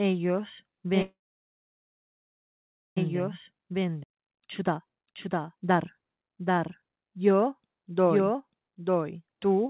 Ellos venden. Chuda. Dar. Yo doy. Tú